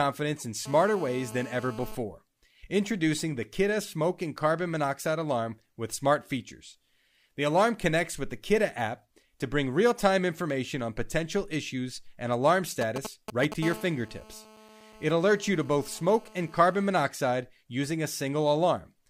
confidence in smarter ways than ever before. Introducing the Kidde Smoke and Carbon Monoxide Alarm with smart features. The alarm connects with the Kidde app to bring real time information on potential issues and alarm status right to your fingertips. It alerts you to both smoke and carbon monoxide using a single alarm